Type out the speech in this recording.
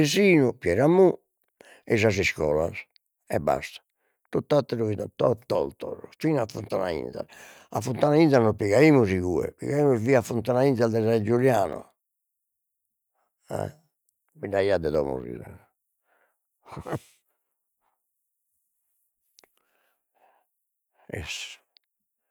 Teresinu, Piera Mu, ei sas iscolas e basta, tot'atteru fit tot'ortos, fina a Funtana 'Inza, a Funtana 'Inza non pigaimus igue pigaimus via Funtana 'Inzas dae sa 'e Giuliano e non bind'aiat de domos igue essu